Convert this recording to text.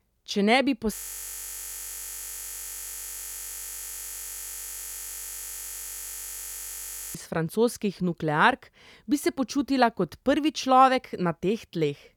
Če ne bi po iz francoskih nukleark, bi se počutila kot prvi človek na teh tleh.